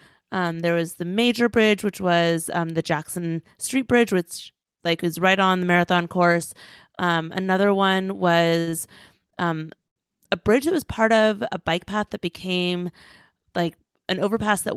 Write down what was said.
Um, there was the major bridge, which was um, the Jackson Street Bridge, which like is right on the marathon course. Um, another one was um, a bridge that was part of a bike path that became like an overpass that